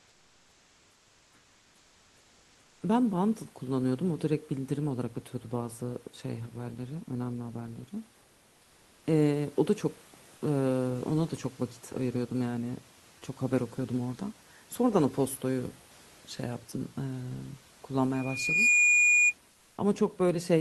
Ben Bundle kullanıyordum. O direkt bildirim olarak atıyordu bazı şey haberleri, önemli haberleri. Ee, o da çok e, ona da çok vakit ayırıyordum yani. Çok haber okuyordum orada. Sonradan o postoyu şey yaptım, e, kullanmaya başladım. Ama çok böyle şey